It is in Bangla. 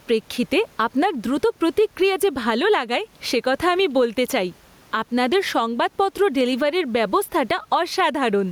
প্রেক্ষিতে আপনার দ্রুত প্রতিক্রিয়া যে ভালা লাগায়, সে কথা আমি বলতে চাই। আপনাদের সংবাদপত্র ডেলিভারির ব্যবস্থাটা অসাধারণ।